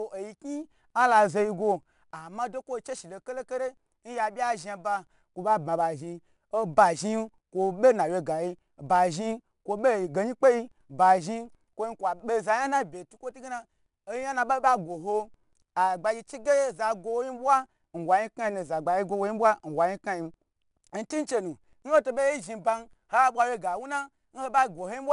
oyi kni ala zoyi gwa ama ado, kwo che shi lo kele kele nya byi zhni ba kwo ba bma ba zhni oba zhni kwo he be na wye ga yi ba zhni kwo be ngeyi kpeyi ba zhni kwo zhni kwa be za yan na be ntukwo tu ngama iyan na biba gwo ho ghbagyi chige za gwo wo yin dwa na yinkna yina, zagbayi gwo wo yin bwa n wa yinkna yina, zagbayi gwo wo yin bwa n wa yinkna yi nu ntunchei nu nhoto boi zhni ba nha bwa wye ga wuna nho ba gwo hoyi bwa